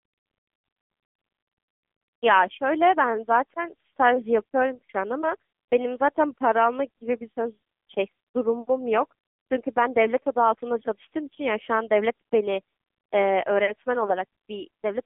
Ya şöyle ben zaten staj yapıyorum şu an ama benim zaten para alma gibi bir söz şey durumum yok. Çünkü ben devlet adı altında çalıştığım için yani şu an devlet beni e, öğretmen olarak bir devlet